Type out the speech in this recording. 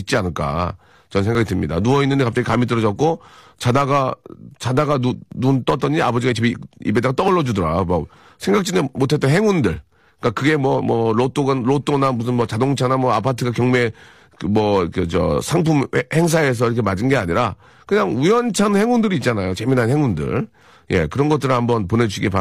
있지 않을까 전 생각이 듭니다. 누워 있는데 갑자기 감이 떨어졌고 자다가 자다가 누, 눈 떴더니 아버지가 집에 입에다가 떠을넣주더라뭐 생각지도 못했던 행운들. 그니까 그게 뭐뭐 뭐 로또건 로또나 무슨 뭐 자동차나 뭐 아파트가 경매 뭐, 그, 저, 상품 행사에서 이렇게 맞은 게 아니라 그냥 우연찮 행운들이 있잖아요. 재미난 행운들. 예, 그런 것들을 한번 보내주시기